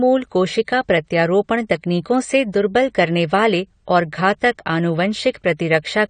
मूल कोशिका प्रत्यारोपण तकनीकों से दुर्बल करने वाले और घातक आनुवंशिक प्रतिरक्षा